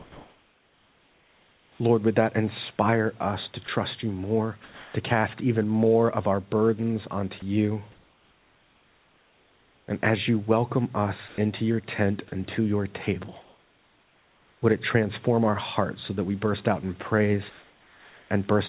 Lord, would that inspire us to trust you more, to cast even more of our burdens onto you? And as you welcome us into your tent and to your table, would it transform our hearts so that we burst out in praise and burst